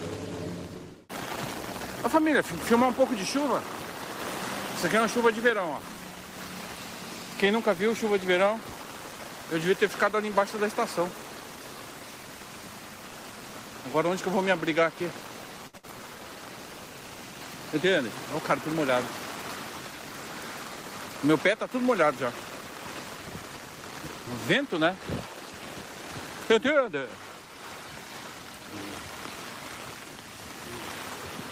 Ó família, filmar um pouco de chuva. Isso aqui é uma chuva de verão, ó. Quem nunca viu chuva de verão, eu devia ter ficado ali embaixo da estação. Agora onde que eu vou me abrigar aqui? Entende? Olha o cara tudo molhado. Meu pé tá tudo molhado já. O vento, né? Entende?